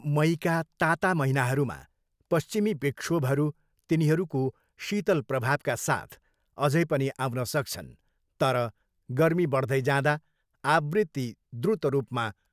मईका ताता महिनाहरूमा, पश्चिमी विक्षोभहरू, तिनीहरूको शीतल प्रभावका साथ, अझै पनि आउन सक्छन्, तर गर्मी बढ्दै जाँदा आवृत्ति द्रुत रूपमा